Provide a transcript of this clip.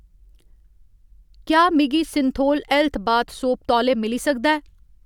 क्या मिगी Cinthol health bath soap तौले मिली सकदा ऐ ?